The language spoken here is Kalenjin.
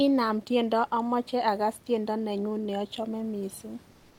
inaam tiendo amoje agas tiendo nenyun neochome missing